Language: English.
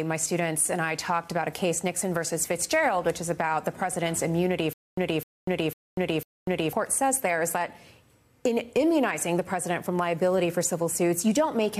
my students and I talked about a case, Nixon versus Fitzgerald, which is about the president's immunity court says there is that in immunizing the president from liability for civil suits, you don't make